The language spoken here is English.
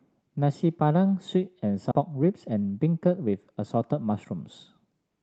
Nasi Padang sweet and Sour Pork Ribs and beancurd with Assorted Mushrooms